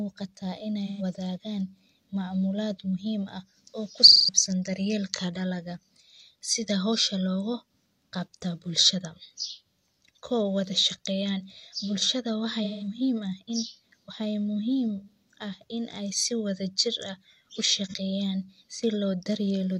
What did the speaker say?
muuqataa inay wadaagaan maamulaad muhiima ah oo ku saabsan daryeelka dhaliga sida hawsha loogo qabta bulshada. kow wada shaqeeyaan. Bulshada waxaa muhiim ah in, waxaa muhiim ah in ay si wada jir ah u shaqeeyaan. Si loo daryeelo